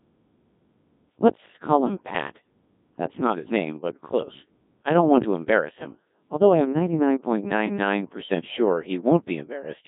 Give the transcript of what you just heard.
Let's call him Pat. That's not his name, but close. I don't want to embarrass him, although I am 99.99% sure he won't be embarrassed